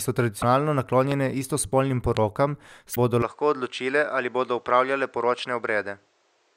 so tradicionalno naklonjene istospolnim porokam, bodo lahko odločile, ali bodo opravljale poročne obrede.